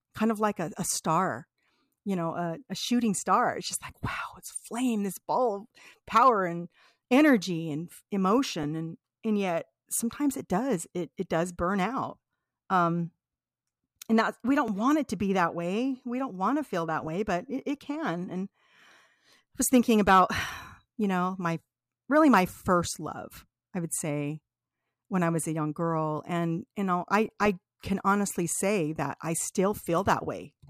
Kind of like a, a star you know a, a shooting star it's just like wow it's flame this ball of power and energy and emotion and and yet sometimes it does it it does burn out um and that we don't want it to be that way we don't want to feel that way but it, it can and i was thinking about you know my really my first love i would say when i was a young girl and you know i i can honestly say that I still feel that way